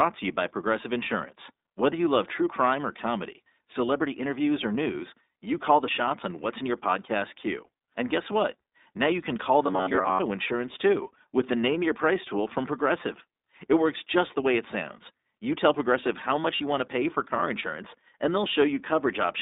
brought to you by Progressive Insurance. Whether you love true crime or comedy, celebrity interviews or news, you call the shots on what's in your podcast queue. And guess what? Now you can call them on your auto insurance too with the Name Your Price tool from Progressive. It works just the way it sounds. You tell Progressive how much you want to pay for car insurance, and they'll show you coverage options